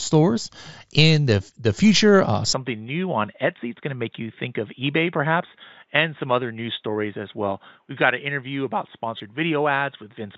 stores in the, the future, uh, something new on Etsy. It's going to make you think of eBay perhaps, and some other news stories as well. We've got an interview about sponsored video ads with Vince